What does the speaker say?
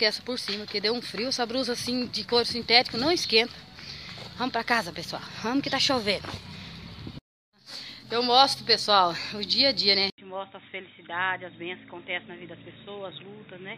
essa por cima, porque deu um frio. Essa blusa assim de couro sintético não esquenta. Vamos pra casa, pessoal. Vamos que tá chovendo. Eu mostro, pessoal, o dia a dia, né? A gente mostra as felicidades, as bênçãos que acontecem na vida das pessoas, as lutas, né?